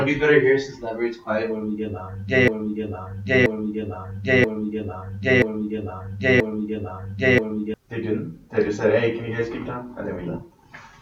we be better here, since library is quiet, when we get loud. Yeah, They didn't. They just said, "Hey, can you guys keep down?" And then we left.